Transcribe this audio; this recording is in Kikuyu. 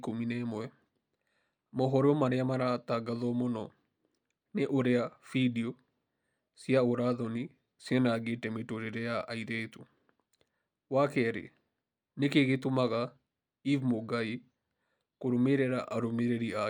ikũmi na ĩmwe mohoro marĩa maratangatwo mũno ni ũrĩa findio cia ũũra-thoni cianangĩte mĩtũrĩre ya airĩtu wa kerĩ nĩkĩĩ gĩtũmaga eve mũngai kũrũmĩrĩra arũmĩrĩri